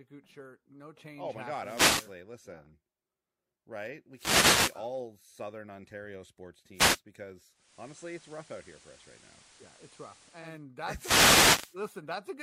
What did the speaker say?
Bandicoot shirt. No change. Oh my god! Obviously, there. listen. Yeah. Right, we can't just be, all Southern Ontario sports teams because honestly, it's rough out here for us right now. Yeah, it's rough, and that's it's a, tough. Listen, that's a good